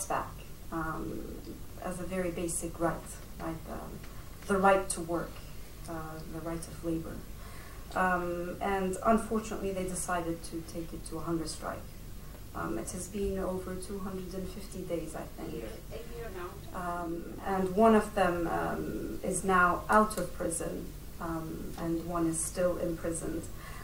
back um, as a very basic right, right? Um, the right to work, uh, the right of labor. Um, and unfortunately they decided to take it to a hunger strike. Um, it has been over 250 days, I think. now. Um, and one of them um, is now out of prison, um, and one is still imprisoned.